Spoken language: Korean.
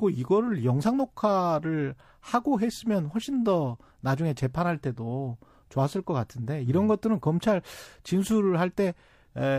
이거를 영상 녹화를 하고 했으면 훨씬 더 나중에 재판할 때도 좋았을 것 같은데 이런 음. 것들은 검찰 진술을 할 때